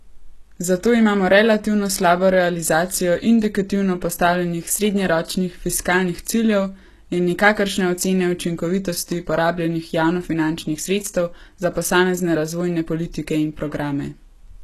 Zato imamo relativno slabo realizacijo indikativno postavljenih srednjeročnih fiskalnih ciljev in nikakršne ocene učinkovitosti porabljenih javnofinančnih sredstev za posamezne razvojne politike in programe.